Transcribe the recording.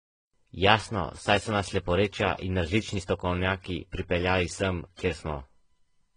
Jasno, saj so nas leporečja in različni strokovnjaki pripeljali sem, kjer smo.